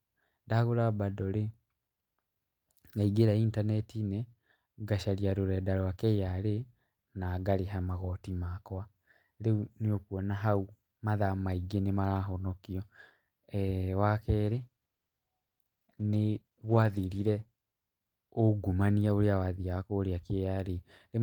ndagũra bundle rĩ, ngaingĩra intaneti-inĩ ngacaria rũrenda rwa KRA na ngarĩha magoti makwa. Rĩu nĩ ũkuona hau mathaa maingĩ nĩ marahonokio. Wa kerĩ nĩ gwathirire ungumania ũrĩa wathiaga kũrĩa KRA. Rĩmwe